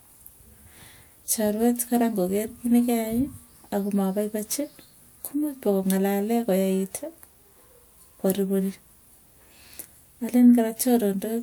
chorwet kora ngekerin kiit nekeai ako ma paipochi, komuuch pakong'ale koyaiti, kwariporik alen kora choronoki